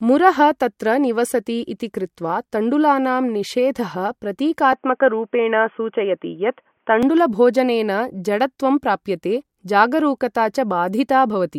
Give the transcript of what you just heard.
मुरः तत्र निवसति इति कृत्वा तण्डुलानां निषेधः प्रतीकात्मकरूपेण सूचयति यत् तण्डुलभोजनेन जडत्वं प्राप्यते, जागरूकता च बाधिता भवति।